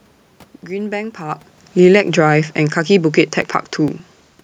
Greenbank Park Lilac Drive and Kaki Bukit Techpark two